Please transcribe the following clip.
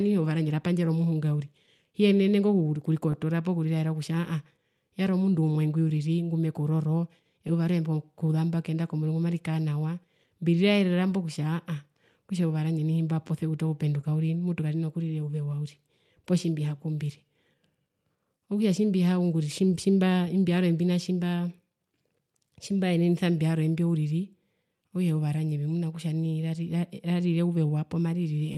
kutja eyuva randje okuzambo rapandjara omuhunga, hiyenen ingo kurikotoora poo kuriraera kutja aahaa yari omundu umwe ngo uriri ngumekuroro eyuva rwee okuzambo kuyenda komurungu marikara nawaa, mbiriraerera mbo kutja aahaa okutja eyuva randje nai tjimbapose okuuta okupenduka nai karina kurira ewa uriri poo tjimbihakumbire, okutja tjimbihaungurire tjimbaa imbyo vyarwe mbina tjimbaa tjimbaenenisa imbyo vyarwe mbyo uriri okutja mbimuna kutja eyuva randje ndo rarire eyuva ewa poo maririre